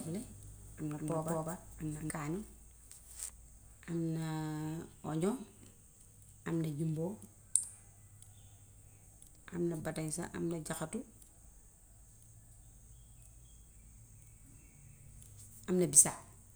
soble, am na poobar, am na kaani, am na oño, am na jumboo, am na batañsa, am na jaxatu, am na bisaab.